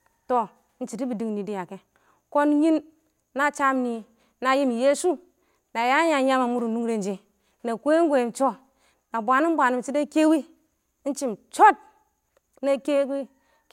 to iɪng shɪds bɪ dɪngnɪ dɪya kɛ kɪɪnn nɪn na sa nɪ na fankuwɪ yesu na yank yam yaan a mʊr nubg dɛ she, na kɪɪnom- kɪɪnom sho na bwatim bwanɪm shɪds a kɛwɪɪn ɪn chim chod na kubu